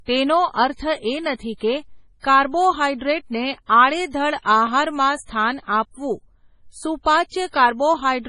તેનો અર્થ એ નથી કે, કાર્બોહાઈડ્રેટને આડેધડ આહારમાં સ્થાન આપવું, સુપાચ્ય કાર્બોહાઈડ્રેટનું